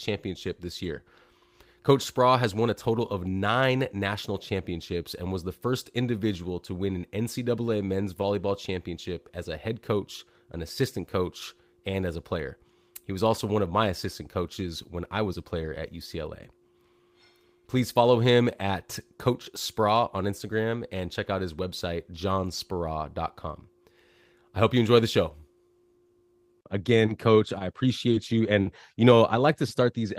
championship this year. Coach Speraw has won a total of nine national championships and was the first individual to win an NCAA men's volleyball championship as a head coach, an assistant coach, and as a player. He was also one of my assistant coaches when I was a player at UCLA. Please follow him at Coach Speraw on Instagram and check out his website, johnsperaw.com. I hope you enjoy the show. Again, coach, I appreciate you. And, you know, I like to start these